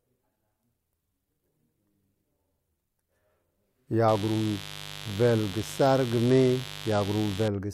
yagurum ga̱ sar ga̱me, yagurum ga̱